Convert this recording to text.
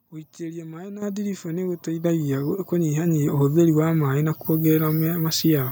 Gũitĩrĩria maaĩ na ndiribu ni gũteithagia kũnyihia ũhũthĩri wa maaĩ na kũongerera maciaro